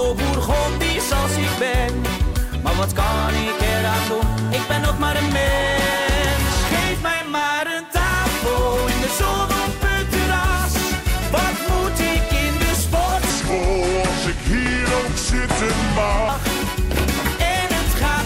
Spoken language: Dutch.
bourgondisch als ik ben. Maar wat kan ik eraan doen, ik ben nog maar een mens. zon op het terras. Wat moet ik in de sportschool als ik hier ook zitten mag? En het gaat